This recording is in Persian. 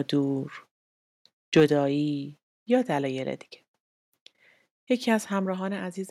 دور، جدایی یا دلایل دیگه. یکی از همراهان عزیزم